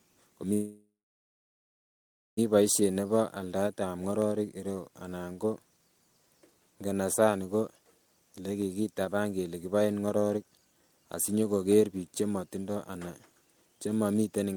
komii boisiet nebo aldaet ab ng'ororik en ireu anan ko nganasani ko elekikitaban ko elekiboen ng'ororik asinyokoker biik chemotindoo anan chemomiten